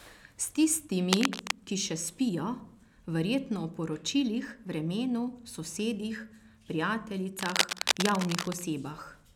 S tistimi, ki še spijo, verjetno o poročilih, vremenu, sosedih, prijateljicah, javnih osebah.